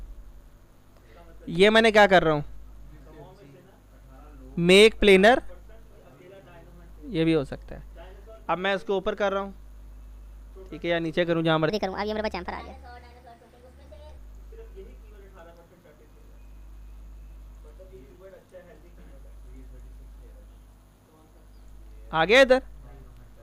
ये मैंने क्या कर रहा हूँ मेक प्लेनर ये भी हो सकता है अब मैं इसको ऊपर कर रहा हूँ ठीक है या नीचे करूँ जहाँ मर्जी करूँ अब ये मेरे पास चैम्फर आ गया मतलब अच्छा, आ गया इधर अल्लाह